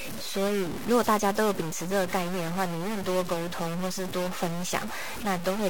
所以，如果大家都有秉持这个概念的话，宁愿多沟通或是多分享，那都会